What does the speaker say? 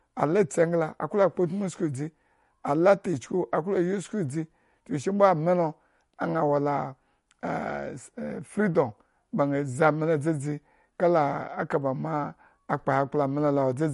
ala tsi engla aklo kpo utmu usku edzi ala ta echuku aklo yi usku edzi chukueshi mbo ame lo aña wola efreedom ba ña zi ame lo dzadzi kala aka ba mo akpoayakplo ami la la wu dzadzi